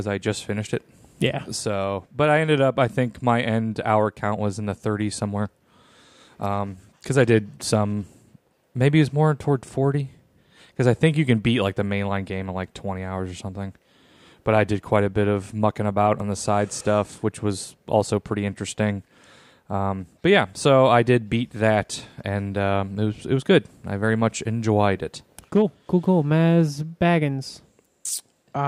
I just finished it. Yeah. So, but I ended up, I think my end hour count was in the 30s somewhere. Um, cause I did some, maybe it was more toward 40. Cause I think you can beat like the mainline game in like 20 hours or something. But I did quite a bit of mucking about on the side stuff, which was also pretty interesting. Um, but yeah, so I did beat that, and um, it was it was good. I very much enjoyed it. Cool, cool, cool. Maz Baggins.